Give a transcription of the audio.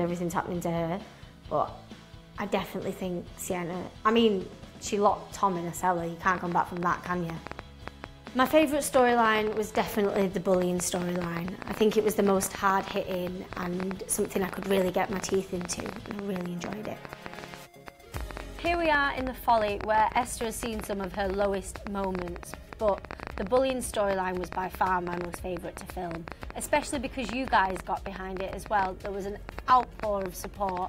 everything's happening to her, but I definitely think Sienna, I mean, she locked Tom in a cellar, you can't come back from that, can you? My favourite storyline was definitely the bullying storyline. I think it was the most hard-hitting and something I could really get my teeth into, and I really enjoyed it. Here we are in The Folly, where Esther has seen some of her lowest moments, but the bullying storyline was by far my most favourite to film, especially because you guys got behind it as well. There was an outpour of support,